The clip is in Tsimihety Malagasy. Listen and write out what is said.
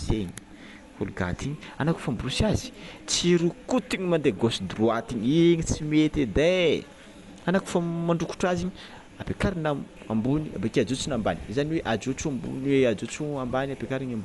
ampiasaina anao kôfa miborosy azy tsy rokotiny mandeha gauche droite igny, igny tsy mety edy e, anao kôfa mandrongotra azy ampakarinao ambony avekeo ajotsonao ambany zany hoe ampiakarinao ajotso ambany ampiakariny